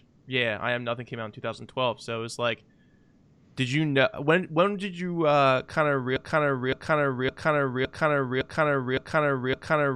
yeah i am nothing came out in 2012 so it's like did you know when when did you uh kind of